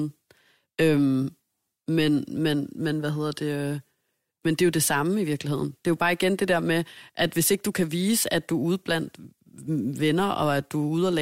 Øhm, men, men, men hvad hedder det... Øh, men det er jo det samme i virkeligheden. Det er jo bare igen det der med, at hvis ikke du kan vise, at du er ude blandt venner, og at du er ude og